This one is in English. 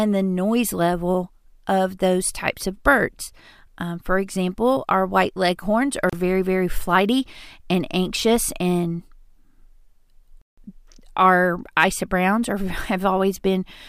and the noise level of those types of birds. Um, for example, our white leghorns are very, very flighty and anxious, and our Isa Browns are, have always been